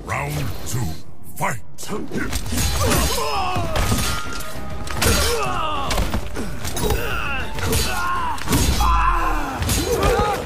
Round two, fight.